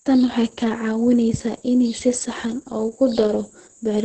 Tani waxay ka caawisaa inuu si sax ah ugu daro